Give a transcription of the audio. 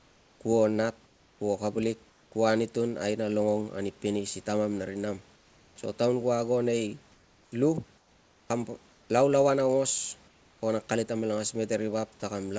kuo nat, kuo kavulik, kuo anitun, aina longong ani pini si tamam na ri nam, so taun kuo ago nei lu kam laulauan aungos kuo akalit amalangas mete ri vap ta kam